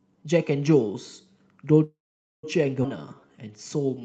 Jack And Jones Dolce and Gabbana and Seoul